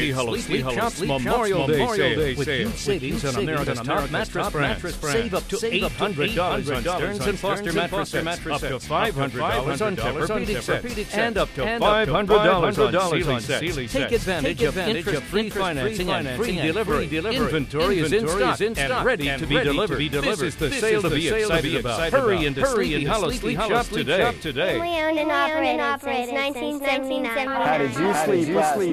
It's Sleepy Hollow Sleep Shop's Memorial Day sale with huge savings on America's top mattress brands. Save up to $800 on Stearns and Foster mattress sets, up to $500 on Tempur-Pedic sets, and up to $500 on Sealy sets. Take advantage of interest-free financing and free delivery. Inventory is in stock and ready to be delivered. This is the sale to be excited about. Hurry into Sleepy Hollow Sleep Shop today. Family owned and operated since 1979. How did you sleep last